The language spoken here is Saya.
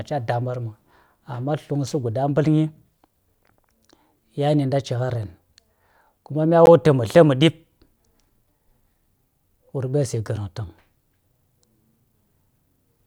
ca da mɓar məŋ amma tluŋ sə guda mbətl mi yani ngən ca rahn kuma mya wutu mə tlə mə ɗiɓ wurɓes yi ngərən tən